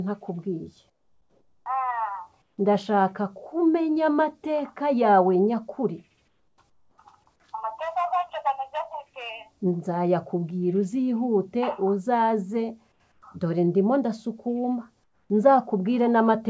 ntakubwiye ndashaka kumenya amateka yawe nyakuri nzayakubwira uzihute uzaze dore ndimo ndasukuma nzakubwire n'amateka